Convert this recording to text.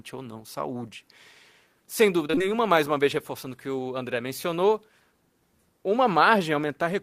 ou não saúde. Sem dúvida nenhuma, mais uma vez reforçando o que o André mencionou, uma margem é aumentar